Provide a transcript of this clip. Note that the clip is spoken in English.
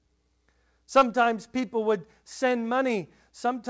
Sometimes people would send money,